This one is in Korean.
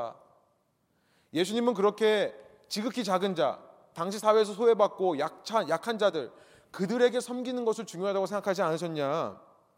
예수님은 그렇게 지극히 작은 자, 당시 사회에서 소외받고 약한, 약한 자들, 그들에게 섬기는 것을 중요하다고 생각하지 않으셨냐.